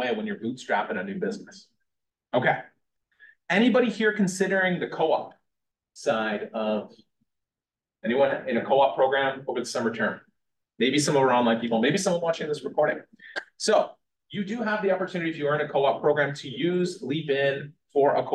way when you're bootstrapping a new business. Okay. Anybody here considering the co-op? side of anyone in a co-op program over the summer term. Maybe some of our online people, maybe someone watching this recording. So you do have the opportunity if you are in a co-op program to use Leap In for a